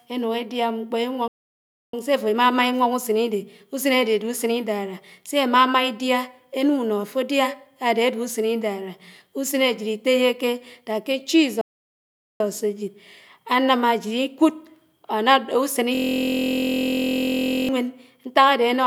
énùñ édiá mkpó éwóñ sé áfò ámámá íwóñ ùsènidé, ùsènídédé ádé ùsén ídárá, ùsén ásíd ítéyéké dát ké Jesus ásíd ánám ásíd íkùd ùsén íwén, ñták ádé ánám